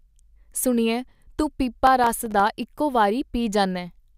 ਸੁਣਿਐ ਤੂੰ ਪੀਪਾ ਰਸ ਦਾ ਇੱਕੋ ਵਾਰੀ ਪੀ ਜਾਨੈਂ.